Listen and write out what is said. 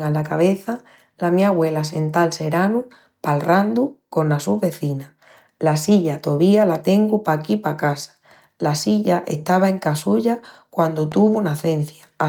ala cabeça la mi agüela sentá al seranu palrandu conas sus vezinas. La silla tovía la tengu paquí pa casa. La silla estava encá suya quandu tuvu nacencia